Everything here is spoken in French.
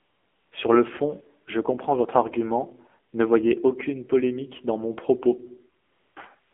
Sur le fond, je comprends votre argument, ne voyez aucune polémique dans mon propos.